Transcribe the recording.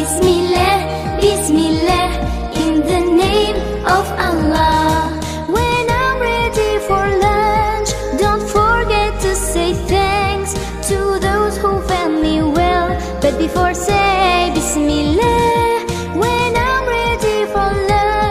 Bismillah, in the name of Allah. When I'm ready for lunch, don't forget to say thanks to those who fed me well. But before say Bismillah, when I'm ready for lunch,